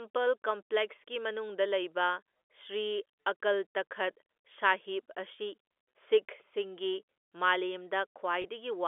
temple ꯀꯝꯄ꯭ꯂꯦꯛꯁꯀꯤ ꯃꯅꯨꯡꯗ ꯂꯩꯕ ꯁ꯭ꯔꯤ ꯑꯀꯜ ꯇꯈꯠ ꯁꯥꯍꯤꯕ ꯑꯁꯤ ꯁꯤꯈꯁꯤꯡꯒꯤ ꯃꯥꯂꯦꯝꯗ ꯈ꯭ꯋꯥꯏꯗꯒꯤ